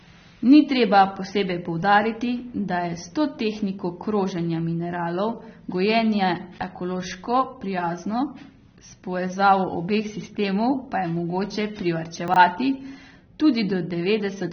Ni treba posebej poudariti, da je s to tehniko kroženja mineralov gojenje ekološko prijazno, s povezavo obeh sistemov pa je mogoče privarčevati tudi do devetdeset